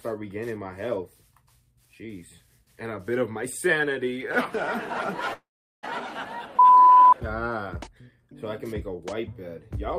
start regaining my health. Jeez. And a bit of my sanity. ah so I can make a white bed. Y'all